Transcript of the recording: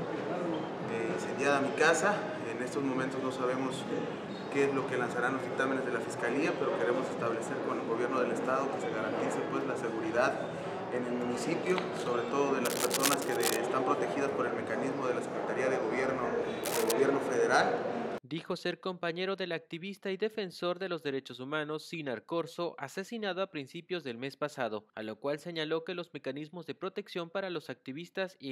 eh, incendiada mi casa, en estos momentos no sabemos qué es lo que lanzarán los dictámenes de la Fiscalía, pero queremos establecer con el gobierno del Estado que se garantice pues, la seguridad en el municipio, sobre todo de las personas que están protegidas por el mecanismo de la Secretaría de Gobierno del Gobierno Federal. Dijo ser compañero del activista y defensor de los derechos humanos Sinar Corso, asesinado a principios del mes pasado, a lo cual señaló que los mecanismos de protección para los activistas y